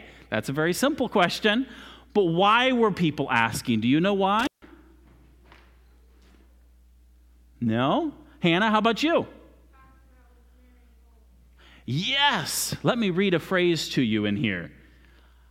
That's a very simple question. But why were people asking? Do you know why? No? Hannah, how about you? Yes. Let me read a phrase to you in here.